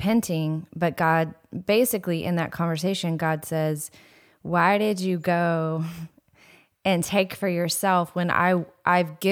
repenting, but God basically in that conversation, God says, Why did you go and take for yourself when I I've